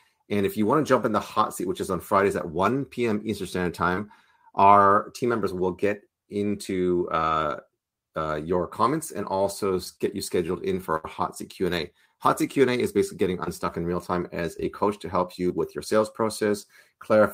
And if you want to jump in the hot seat, which is on Fridays at 1 p.m. Eastern Standard Time, our team members will get into uh, uh, your comments and also get you scheduled in for a hot seat q&a hot seat q&a is basically getting unstuck in real time as a coach to help you with your sales process clarify